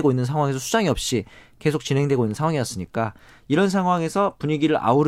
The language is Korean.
있는 상황에서 수장이 없이 계속 진행되고 있는 상황이었으니까 이런 상황에서 분위기를 아우르기